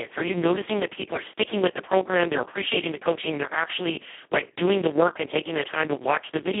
Are you noticing that people are sticking with the program? They're appreciating the coaching. They're actually like doing the work and taking the time to watch the